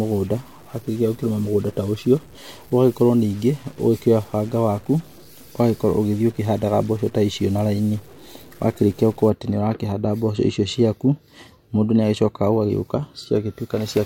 mũgũnda. Wakĩrĩkia kũrĩma mũgũnda ta ũcio ũgagĩkorwo ningĩ ũgĩkĩoya banga waku, ũgagĩkorwo ũgĩthiĩ ũkĩhandaga mboco ta icio na raini. Wakĩrĩkia gũkorwo atĩ nĩ ũrahanda mboco icio ciaku, mũndũ nĩ agĩcokaga ũgagĩũka ciagĩtwĩka nĩ